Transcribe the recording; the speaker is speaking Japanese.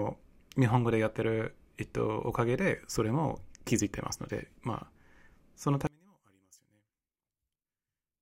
日本語でやってる、えっと、おかげでそれも気づいてますので、まあ、そのためにもありますよね。